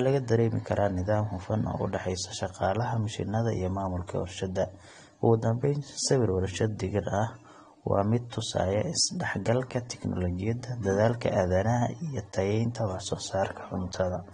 laga dareemi karaa nidaam hufan oo u dhexeeya shaqaalaha, mishiinnada iyo maamulka warshadda. Ugu dambayn, sawir warshad digir ah waa mid tusaya is-dhexgalka tiknoolajiyadda, dadaalka aadanaha, iyo tayeynta wax-soo-saarka cuntada.